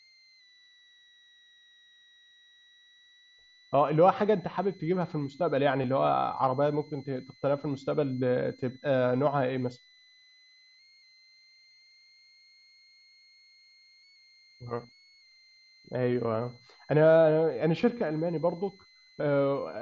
اه اللي هو حاجه انت حابب تجيبها في المستقبل يعني اللي هو عربيه ممكن ت- تقتنيها في المستقبل آه، تبقى نوعها ايه مثلا مم. ايوه انا انا أنا شركه الماني برضك آه،